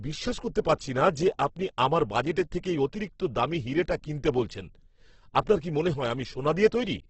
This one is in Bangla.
বিশ্বাস করতে পারছি না যে আপনি আমার বাজেটের থেকে এই অতিরিক্ত দামি হিরেটা কিনতে বলছেন! আপনার কি মনে হয় আমি সোনা দিয়ে তৈরি?